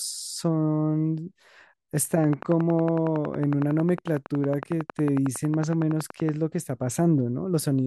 son, están como en una nomenclatura que te dicen más o menos qué es lo que está pasando, ¿no? Los sonidos